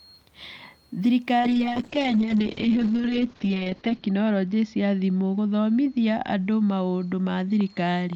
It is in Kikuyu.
Thirikari ya Kenya nĩ ĩhũthĩrĩte tekinoronjĩ cia thimũ gũthomithia andũ maũndũ ma thirikari.